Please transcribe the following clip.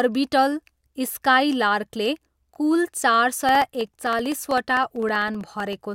orbital स्काइलार्कले कूल चार सय एकचालिसवटा उडान भरेको